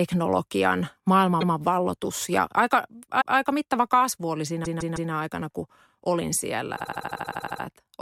teknologian maailmanvallotus. Ja aika, aika mittava kasvu oli siinä aikana, kun olin siellä. Et